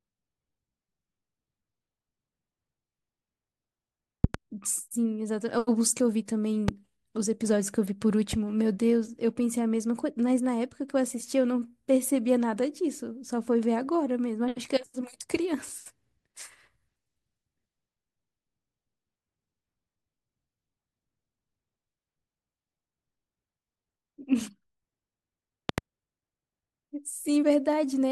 Sim, exato. é, Os que eu vi também, os episódios que eu vi por último, meu Deus, eu pensei a mesma coisa, mas na época que eu assisti eu não percebia nada disso, só foi ver agora mesmo, acho que eu era muito criança. Sim, verdade,